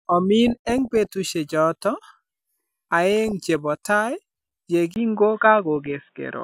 Omin eng' peetuusyechooto aeng' che po tai, ye kingo kagogeskei